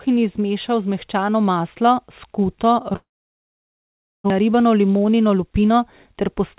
kuhinji zmešal zmehčano maslo, skuto, naribano limonino lupino ter